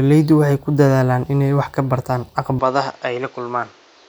Beeraleydu waxay ku dadaalaan inay wax ka bartaan caqabadaha ay la kulmaan.